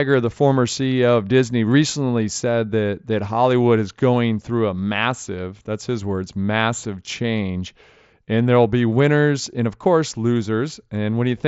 Iger, the former CEO of Disney, recently said that, that Hollywood is going through a massive, that's his words, massive change. And there'll be winners and, of course, losers. And when you think